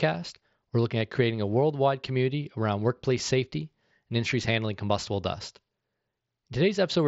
Podcast. We're looking at creating a worldwide community around workplace safety and industries handling combustible dust. In today's episode, we're